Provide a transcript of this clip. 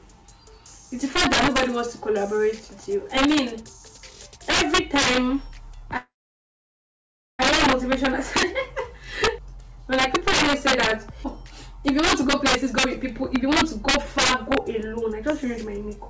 It's the fact that nobody wants to collaborate with you. I mean, every time I hear motivation, when like people always say that oh, if you want to go places, go with people. If you want to go far, go alone. I just changed my makeup.